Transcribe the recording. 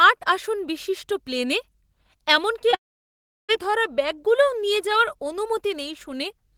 আট আসন বিশিষ্ট প্লেনে এমনকি ধরা ব্যাগগুলোও নিয়ে যাওয়ার অনুমতি নেই শুনে